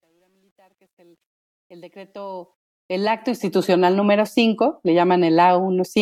dictadura militar, que es el, decreto, el acto institucional número 5, le llaman el A15,